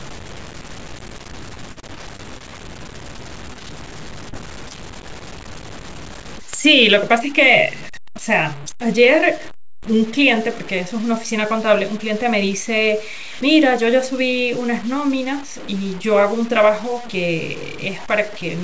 Sí, lo que pasa es que, o sea, ayer un cliente, porque eso es una oficina contable, un cliente me dice, mira, yo ya subí unas nóminas y yo hago un trabajo que es para que mi